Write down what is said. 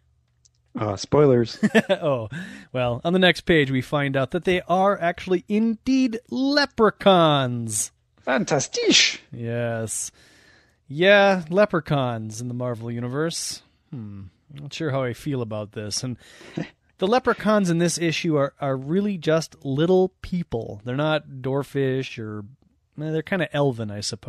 Uh, spoilers. oh, well, on the next page, we find out that they are actually indeed leprechauns. Fantastisch. Yes. Yeah, leprechauns in the Marvel Universe. Hmm. Not sure how I feel about this. And the leprechauns in this issue are, are really just little people. They're not dwarfish or eh, they're kind of elven, I suppose,